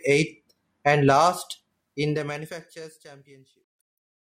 eighth, and last, in the manufacturer's championship.